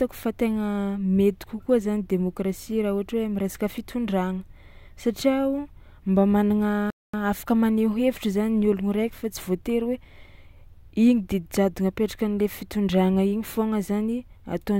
fa tegna mety kokoa zany demôkrasia raha ohatra hoe am'resaka fitondragna satria o mba managna afaka maneho hevitry zany ny ôlogno raiky fa tsy voatery hoe iny didy jadona apetraka am'le fitondragna igny foagna zany ataon'ny